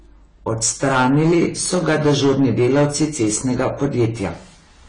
Odstranili so ga dežurni delavci cestnega podjetja.